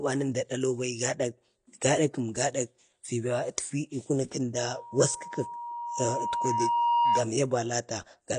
bani əmda dalau bai, gada kəm gada fiba ətfi kunuk əmda da waskəkə ətkwa dək gam'ya balata.